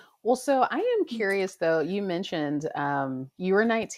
Well, so I am curious though. You mentioned um, you were